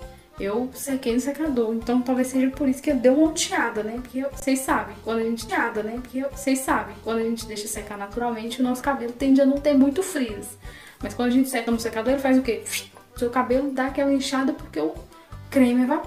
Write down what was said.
eu sequei no secador. Então talvez seja por isso que deu uma onteada, né? Porque vocês sabem, quando a gente deixa secar naturalmente, o nosso cabelo tende a não ter muito frizz. Mas quando a gente seca no secador, ele faz o quê? Seu cabelo dá aquela inchada porque o creme